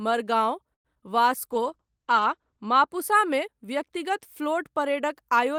मरगांव, वास्को आ मापुसा मे व्यक्तिगत फ्लोट परेडक